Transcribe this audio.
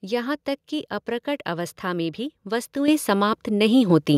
यहाँ तक कि अप्रकट अवस्था में भी वस्तुएं समाप्त नहीं होतीं।